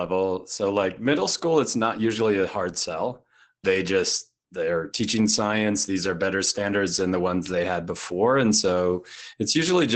level. So like middle school, it's not usually a hard sell. They just they're teaching science. These are better standards than the ones they had before. And so it's usually